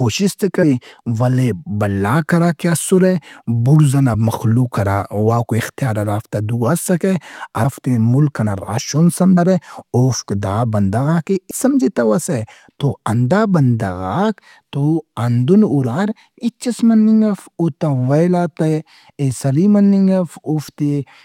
کوشست ئے کرے ولے بھلاک ہراکہ اسرہ بُڑزئنا مخلوق ہرا، واک و اختیار ہرافتا دُو آ اسکہ، ہرافتے ملک ئنا راہشون سمجھارہ اوفک دا بندغاک ئے سمجھتوسہ۔ تو ہندا بندغاک ہندن ہُرار ہچس مننگ اف۔ اوتا ویلات ئے ایسری مننگ اف۔ اوفتاے